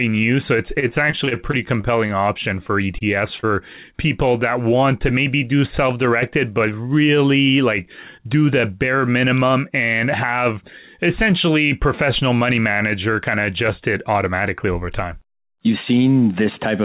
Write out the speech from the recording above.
new. So it's, it's actually a pretty compelling option for ETS for people that want to maybe do self directed, but really like do the bare minimum and have essentially professional money manager kind of adjust it automatically over time. You've seen this type